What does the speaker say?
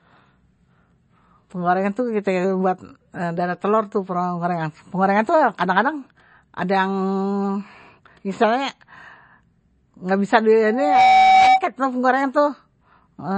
Penggorengan itu kita buat dadar telor. Penggorengan tu kadang-kadang ada yang misalnya nggak bisa lengket penggorengan tu.